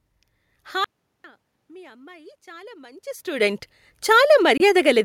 Hi మీ అమ్మాయి చాలా మంచి స్టూడెంట్, చాలా మర్యాద గలది.